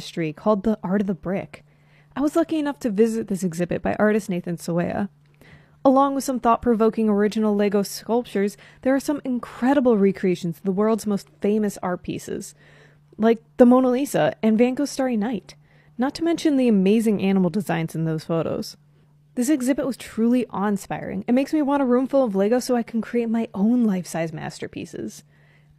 Industry called The Art of the Brick. I was lucky enough to visit this exhibit by artist Nathan Sawaya. Along with some thought provoking original Lego sculptures, there are some incredible recreations of the world's most famous art pieces, like the Mona Lisa and Van Gogh's Starry Night, not to mention the amazing animal designs in those photos. This exhibit was truly awe inspiring. It makes me want a room full of Lego so I can create my own life size masterpieces.